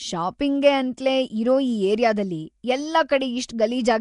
ಶಾಪಿಂಗ್‌ಗೆ ಅಂತ್ಲೇ ಇರೋ ಈ ಏರಿಯಾದಲ್ಲಿ ಎಲ್ಲ ಕಡೆ ಇಷ್ಟ್‌ ಗಲೀಜಾಗಿರೋದ್